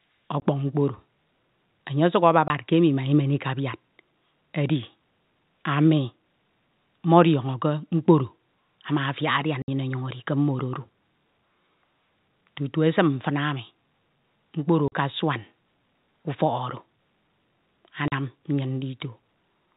ọkpọñ mkpo wo enye ọsuk ababadd ke emo ima ibiad mkpo oro edi ami mọdiọñọ ke mkpo oro amfiak adian nnyin ọnyoñ edi ke mmodo odu tutu esin mfin eni mkpo oro ekesuan ufok oro anam nnyin ndito